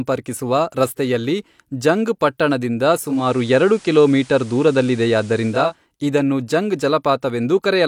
ಸಂಪರ್ಕಿಸುವ ರಸ್ತೆಯಲ್ಲಿ ಜಂಗ್ ಪಟ್ಟಣದಿಂದ ಸುಮಾರು ಎರಡು ಕಿಲೋಮೀಟರ್ ದೂರದಲ್ಲಿದೆಯಾದ್ದರಿಂದ ಇದನ್ನು ಜಂಗ್ ಜಲಪಾತವೆಂದೂ